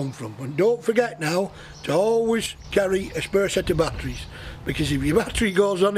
come from. And don't forget now to always carry a spare set of batteries because if your battery goes on